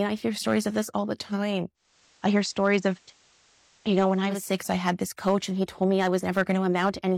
I hear stories of this all the time. I hear stories of you know, when I was six, I had this coach and he told me I was never going to amount to